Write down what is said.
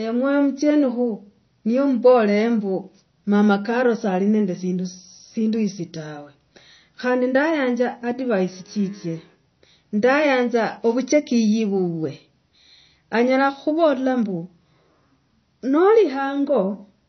omwoyo mutsienikhu niye ombol mbu mama caro sali nende sindu, sindu isi tawe khandi ndayanza advice tsitye. Ndayanza ovuchekii vwivwe, anyela kuvola mbu noli hango